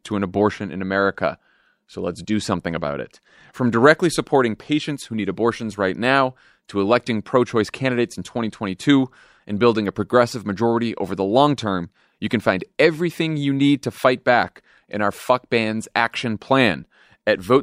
to an abortion in America. So let's do something about it. From directly supporting patients who need abortions right now to electing pro choice candidates in 2022 and building a progressive majority over the long term, you can find everything you need to fight back in our fuck bans action plan at